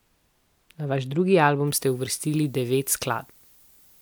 Na vaš drugi album ste uvrstili devet skladb.